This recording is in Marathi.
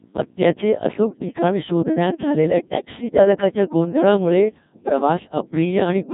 पत्त्याचे अचूक ठिकाण शोधण्यात झालेल्या टॅक्सी चालकाच्या गोंधळामुळे प्रवास अप्रिय आणि